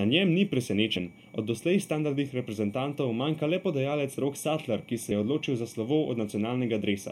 Na njem ni presenečenj, od doslej standardnih reprezentantov manjka le podajalec Rok Satler, ki se je odločil za slovo od nacionalnega dresa.